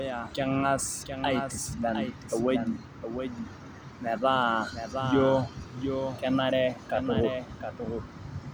kengasbaitisidan ewueji metaa ijo kenare katukul